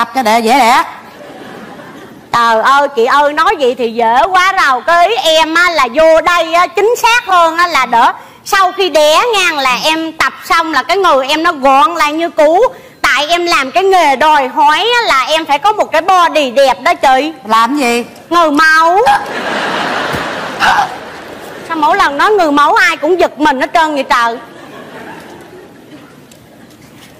cho đệ dễ đẻ trời ơi chị ơi nói vậy thì dễ quá rồi cái ý em á, là vô đây á, chính xác hơn á, là đỡ sau khi đẻ ngang là em tập xong là cái người em nó gọn lại như cũ tại em làm cái nghề đòi hỏi á, là em phải có một cái body đẹp đó chị làm gì người máu ờ. ờ. sao mỗi lần nói người máu ai cũng giật mình hết trơn vậy trời